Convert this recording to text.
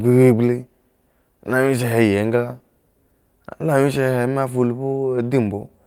ngbangadi mbo